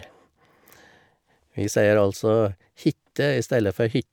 Vi sier altså hitte istedenfor